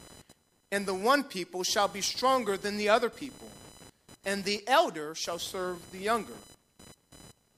and the one people shall be stronger than the other people, and the elder shall serve the younger.